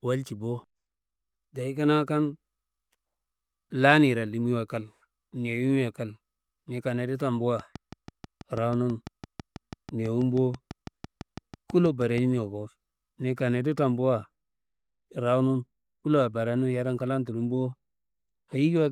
walci bo. Dayi kanaa kan laan yiralimiwaye kal newuyiwa kal, ni kanadi tambua rawunum newum bo. Kulo barenimiwa ko ni kanedu tambua rawunum kulo barenun yadun klan tulum bo, ayiwaye